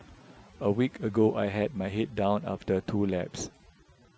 a week ago I had my head down after two laps